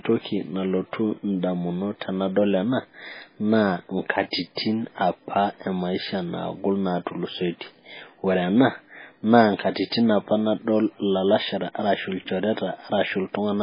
entoki nalotu ndamunot enadool enaa. naa nkatitin apa maisha nagol natulusoitie, wore ena naa nkatitin apa nadol ilalashera ilchoreta arashu iltunganak